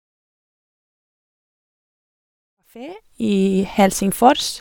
Jeg jobbet på en sånn kafé i Helsingfors.